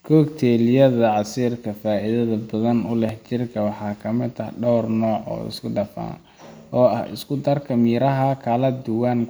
Cocktailyadha casiirka faidhedha badhan uleh jirka waxaa kamid ah door nooc oo sikudaqan oo ah iskudarka miraha kaladuwan